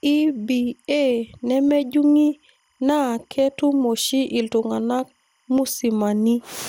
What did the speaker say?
EBA nemejungi naa ketum oshi iltunganak musimani.